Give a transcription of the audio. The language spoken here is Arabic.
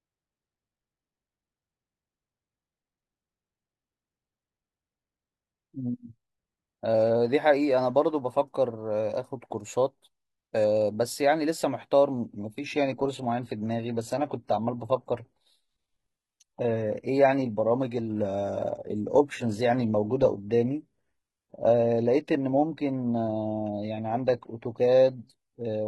آه، دي حقيقة أنا برضو بفكر آه، أخد كورسات آه، بس يعني لسه محتار م- مفيش يعني كورس معين في دماغي بس أنا كنت عمال بفكر آه، إيه يعني البرامج الأوبشنز يعني الموجودة قدامي آه، لقيت إن ممكن آه، يعني عندك أوتوكاد آه،